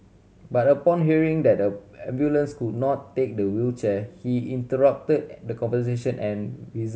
but upon hearing that a ambulance could not take the wheelchair he interrupted the conversation and